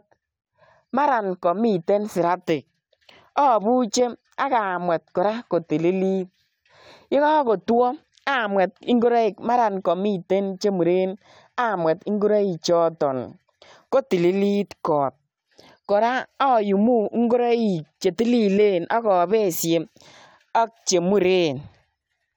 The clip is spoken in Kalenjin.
Mara kamiten siratik abuche ak amwet kora kotililit. Ye kagotwo, amwet ingoroik mara kamiten chemuren, amwet ingoroik choton, kotililit kot. Kora ayumu ingoroik chetililen ak abesie ak che muren.